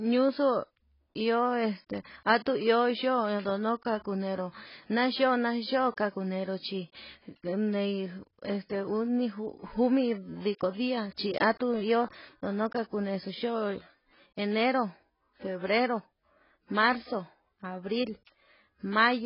ñuuxu iho este atuu iho yo'ó nduno kakunero nayo'ó nayo'ó kakunero chi kunei uni jumi ndiko dia chí atuu iho nuu kaku nexo xhio, enero, febrero, marzo, abril, mayo,